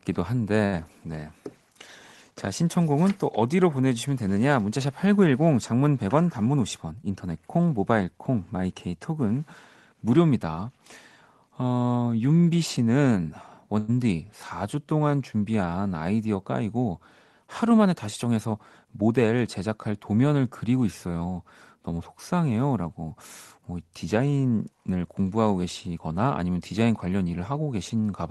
같기도 한데 네. 자, 신청곡은 또 어디로 보내주시면 되느냐? 문자샵 8910, 장문 100원, 단문 50원, 인터넷 콩, 모바일 콩, 마이케이 톡은 무료입니다. 어, 윤비 씨는 원디 4주 동안 준비한 아이디어 까이고 하루 만에 다시 정해서 모델 제작할 도면을 그리고 있어요. 너무 속상해요. 라고. 뭐 디자인을 공부하고 계시거나 아니면 디자인 관련 일을 하고 계신가